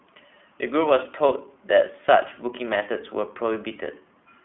the group was told that such booking methods were prohibited